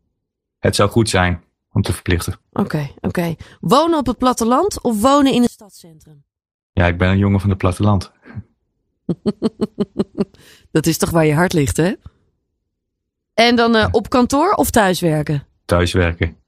Het zou goed zijn om te verplichten. Oké, oké. Wonen op het platteland of wonen in een stadscentrum? Ja, ik ben een jongen van het platteland. dat is toch waar je hart ligt, hè? En dan eh, op kantoor of thuiswerken? Thuiswerken.